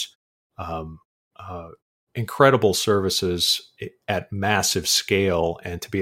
um, uh, incredible services at massive scale and to be